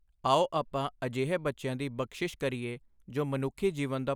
ਆਓ ਆਪਾਂ ਅਜਿਹੇ ਬੱਚਿਆਂ ਦੀ ਬਖਸ਼ਿਸ਼ ਕਰੀਏ ਜੋ ਮਨੁੱਖੀ ਜੀਵਨ ਦਾ